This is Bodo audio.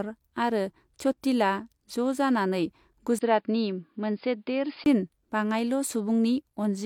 आरो च'टिला ज' जानानै गुजरातनि मोनसे देरसिन बाङाइल' सुबुंनि